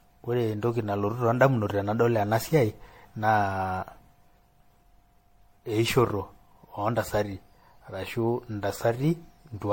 Ore entoki nalotu too ndamunot tanadol ena siai, naa eishoro oo ntasati, arashu intasati